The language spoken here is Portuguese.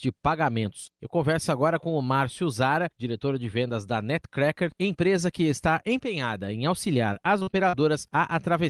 de pagamentos. Eu converso agora com o Márcio Zara, diretor de vendas da Netcracker, empresa que está empenhada em auxiliar as operadoras a